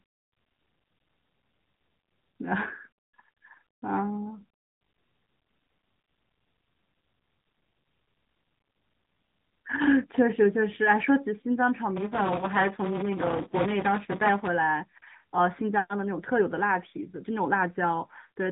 啊，确实确实，哎，说起新疆炒米粉，我还从那个国内当时带回来，呃，新疆的那种特有的辣皮子，就那种辣椒，对，